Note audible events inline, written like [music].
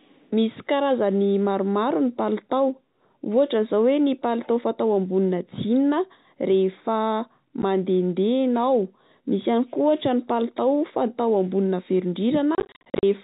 Misy karazany maromaro ny palitao, ohatra zao oe ny palitao fatao ambonina jean a rehefa [hesitation] mandendeha enao, misy ihany koa ohatra ny palitao fatao ambonina velon-drirana rehefa